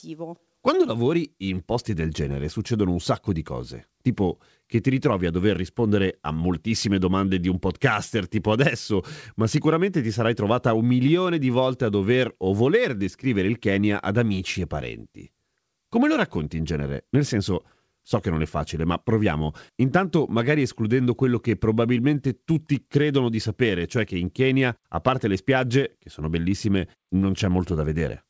Quando lavori in posti del genere succedono un sacco di cose, tipo che ti ritrovi a dover rispondere a moltissime domande di un podcaster tipo adesso, ma sicuramente ti sarai trovata un milione di volte a dover o voler descrivere il Kenya ad amici e parenti. Come lo racconti in genere? Nel senso, So che non è facile, ma proviamo. Intanto, magari escludendo quello che probabilmente tutti credono di sapere, cioè che in Kenya, a parte le spiagge, che sono bellissime, non c'è molto da vedere.